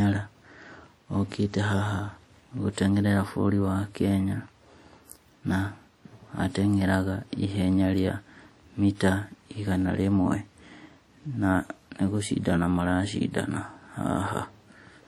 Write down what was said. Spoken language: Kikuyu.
okĩte haha gũteng'erera bũrũri wa Kenya na ateng'eraga ihenya rĩa mita igana rĩmwe na nĩ gũcindana maracindana haha.